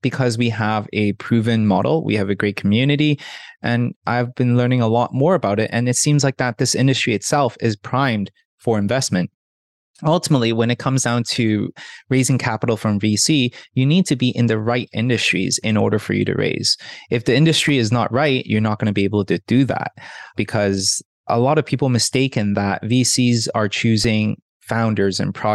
because we have a proven model, we have a great community, and I've been learning a lot more about it. And it seems like that this industry itself is primed for investment. Ultimately, when it comes down to raising capital from VC, you need to be in the right industries in order for you to raise. If the industry is not right, you're not going to be able to do that because a lot of people mistaken that VCs are choosing founders and